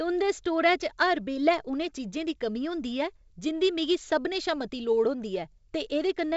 तुं'दे स्टोरै च हर बेल्लै उ'नें चीजें दी कमी होंदी ऐ जिं'दी मिगी सभनें शा मती लोड़ होंदी ऐ ते एह्दे कन्नै